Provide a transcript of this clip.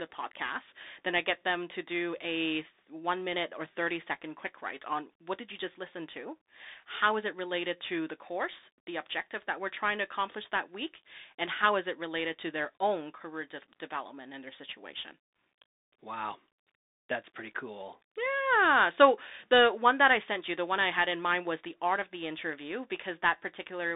the podcast, then I get them to do a one minute or 30 second quick write on what did you just listen to? How is it related to the course, the objective that we're trying to accomplish that week, and how is it related to their own career de- development and their situation? Wow. That's pretty cool. Yeah. Yeah. So the one that I sent you, the one I had in mind was the art of the interview, because that particular